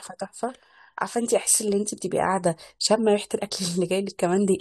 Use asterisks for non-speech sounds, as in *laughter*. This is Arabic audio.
تحفه عارفه انت احس ان انت بتبقي قاعده شامه ريحه الاكل *laughs* اللي جاي لك كمان